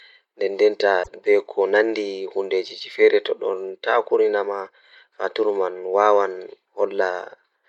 oon feewi e famɗe waawɗi. E hoore mum,